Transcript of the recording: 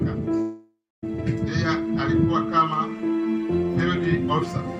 Yeye alikuwa kama field officer.